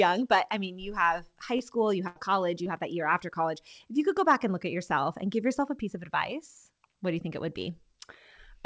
young, but I mean, you have high school, you have college, you have that year after college. If you could go back and look at yourself and give yourself a piece of advice, what do you think it would be?